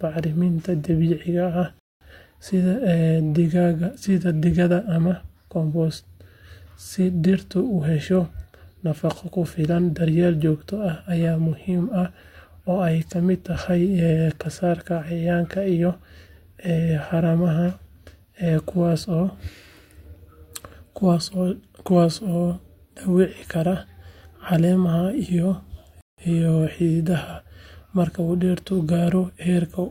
bacriminta dabiiciga ah sida digada ama compost si dhirtu u hesho nafaqo ku filan daryeel joogto ah ayaa muhiim ah oo ay ka mid tahay ka saarista cayayaanka iyo haramaha kuwaas oo dhaawici kara caleemaha iyo xididdada marka uu dhirta gaaro heerka ubaxa waa in la hubiyaa inaysan helin cudurro nooc kasta ha ahaadeen sidoo kale jarista haramaha iyo ciribtirka dhirta qallalan waxay ka caawisaa in tamarta dhirta loo isticmaalo qaybaha miro bixinta marka miro.